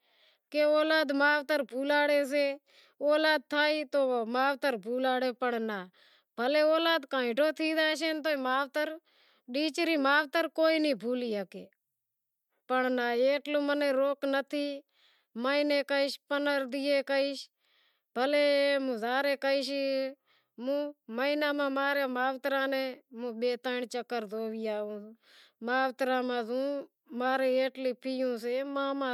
نتھی، بھلیں اولاد گانڈو تھی زائشے تو ئی اولاد نائیں بھولے بھلیں مہیناں میں ماں رے مائتریں بئے ترن چکر لے آواں۔